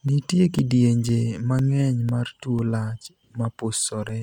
Nitie kidienje mang'eny mar tuo lach mapusore